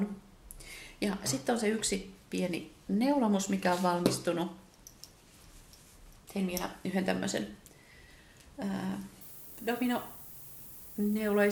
Ja sitten on se yksi pieni neulamus, mikä on valmistunut. Tein vielä yhden tämmöisen ää, dominoneuleisen